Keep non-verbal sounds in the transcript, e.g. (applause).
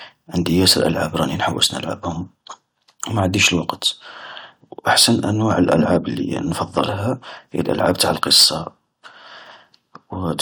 عندي ياسر ألعاب راني نحوس نلعبهم (noise) و ما عديش الوقت. و أحسن أنواع الألعاب اللي نفضلها هي الألعاب تاع القصة، وتلعب